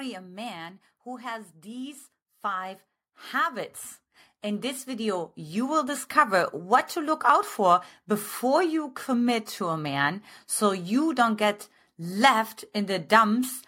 a man who has these five habits. In this video, you will discover what to look out for before you commit to a man so you don't get left in the dumps